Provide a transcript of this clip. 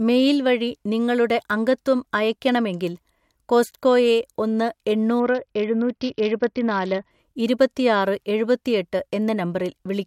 mail വഴി നിങ്ങളുടെ അംഗത്വം അയയ്‌ക്കണമെങ്കിൽ, കോസ്റ്റ്‌കോയെ ഒന്ന് എണ്ണൂറ് എഴുന്നൂറ്റിഎഴുപത്തിനാല് ഇരുപത്തിആറ് എഴുപത്തിഎട്ട് എന്ന നമ്പറിൽ